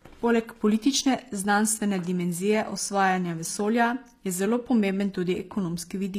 Poleg politične, znanstvene dimenzije osvajanja vesolja je zelo pomemben tudi ekonomski